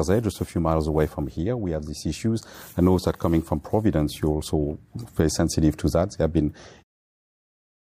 Jersey, just a few miles away from here, we have these issues. And also that coming from Providence, you're also very sensitive to that. There have been issues with infrastructure